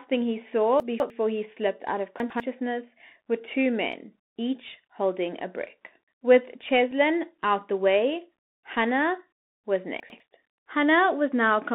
thing he saw before he slipped out of consciousness were two men, each holding a brick. With Cheslin out the way, Hannah was next. Hannah was now